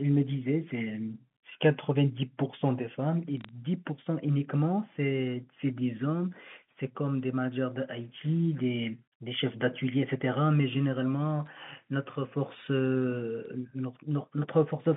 ils me disait c'est c'est 90% des femmes et 10% uniquement, c'est c'est des hommes c'est comme des managers de IT, des, des chefs d'atelier, etc. Mais généralement, notre force, euh, nor- nor- notre, force de